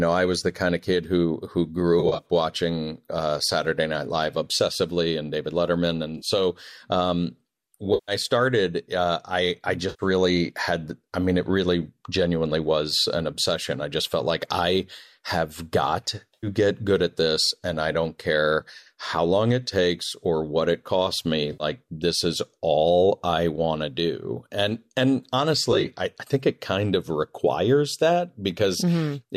know, I was the kind of kid who who grew up watching uh, Saturday Night Live obsessively and David Letterman, and so um, when started, uh, I I just really had. I mean, it really genuinely was an obsession. I just felt like I have got to get good at this. And I don't care how long it takes or what it costs me. Like, this is all I want to do. And, and honestly, I, I, think it kind of requires that because mm-hmm.